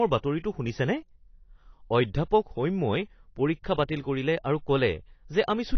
বাতৰিটো শুনিছেনে? অধ্যাপক সৌম্যই পৰীক্ষা বাতিল কৰিলে আৰু ক’লে যে আমি